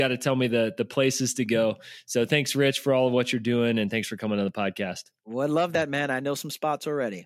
got to tell me the the places to go. So thanks, Rich, for all of what you're doing, and thanks for coming on the podcast. Well, I love that, man. I know some spots already.